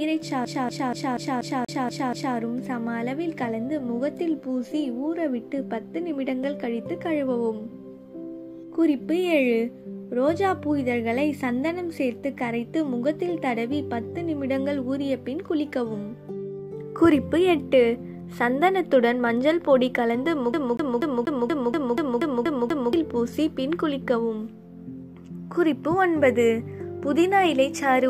சாரும் சம அளவில் கலந்து முகத்தில் பூசி ஊறவிட்டு பத்து நிமிடங்கள் கழித்து கழுவவும் குறிப்பு ஏழு ரோஜா பூ இதழ்களை சந்தனம் சேர்த்து கரைத்து முகத்தில் தடவி பத்து நிமிடங்கள் ஊறிய பின் குளிக்கவும் குறிப்பு எட்டு சந்தனத்துடன் மஞ்சள் பொடி கலந்து முகத்தில் பூசி பின் குளிக்கவும் குறிப்பு ஒன்பது புதினா இலைச்சாறு